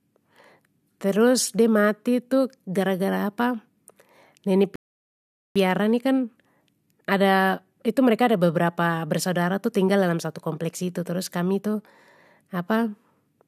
Terus de mati tu gara gara nene piara ini kan, ada, itu mereka ada beberapa bersaudara tu tinggal dalam satu kompleks itu trus kami tu